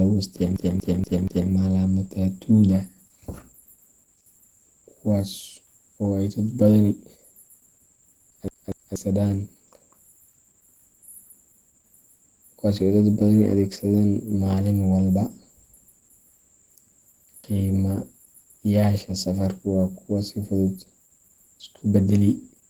lagu isticmaalaa matatuda, kuwaasoo ay dad badani adeegsadaan maalin walba. Qiimayaasha safarku waa kuwo si fudud isu beddeli